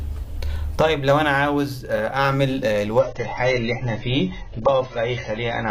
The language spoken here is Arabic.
طيب لو انا عاوز آه، اعمل آه، الوقت الحالي اللي احنا فيه بقف في اي خلية انا